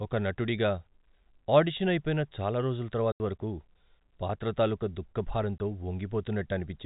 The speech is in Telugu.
ఒక నటుడిగా, ఆడిషన్ అయిపోయిన చాలా రోజుల తర్వాత వరకు పాత్ర తాలూకు దుఃఖ భారంతో వంగిపోతున్నట్టు అనిపించేది.